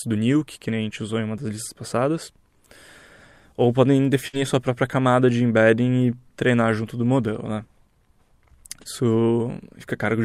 do Nuke, que nem a gente usou em uma das listas passadas. Ou podem definir sua própria camada de embedding e treinar junto do modelo, né? Isso fica a cargo